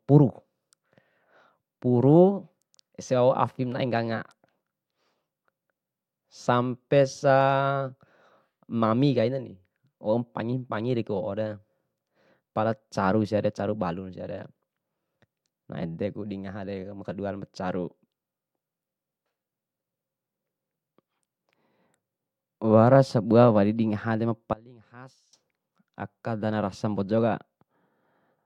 puru, puru ese wawo afi menae ngganga, sampesa mami kainani, wau mpangi mpangire o'o re, pala caru siare caru balun siare, na edeku dingahare makedua macaru. Wara sabua wali dingahade pa paling has aka rasa dana mbojoka,